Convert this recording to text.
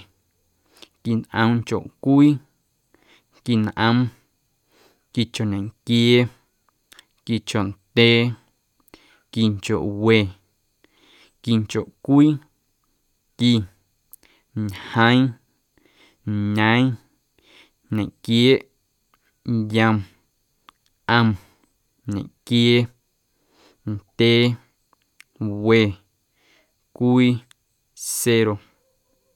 nquinꞌoomncho cwii, nquinꞌoom, quinchoñequiee, quinchondyee, quinchowe, quinchocwii, qui, ñjeeⁿ, ñeeⁿ, nequieeꞌ, yom, ꞌom, ñequiee, ndyee, we, cwii, cero.